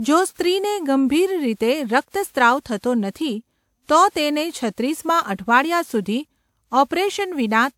જો સ્ત્રીને ગંભીર રીતે રક્તસ્ત્રાવ થતો નથી, તો તેને છત્રીસમા અઠવાડિયા સુધી ઓપરેશન વિના